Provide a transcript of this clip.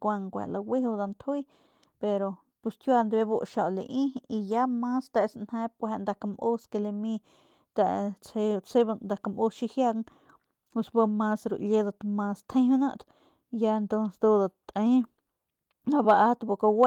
nkuang laguju nda ntjuy pero pus kiua be bu xiau lai ya mas te sanjep kueje nda kamus ke lami tseban nda kamus xijiang pus bi ru liedat mas tjejeunat ya tuns ndudat te abat bu